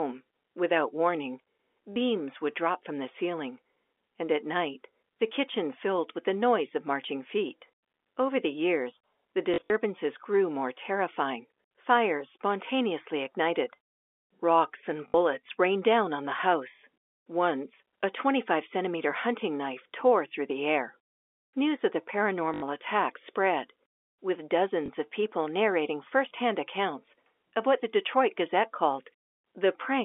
home. Without warning, beams would drop from the ceiling, and at night, the kitchen filled with the noise of marching feet. Over the years, the disturbances grew more terrifying. Fires spontaneously ignited. Rocks and bullets rained down on the house. Once, a 25 centimeter hunting knife tore through the air. News of the paranormal attacks spread with dozens of people narrating firsthand accounts of what the Detroit Gazette called the pranks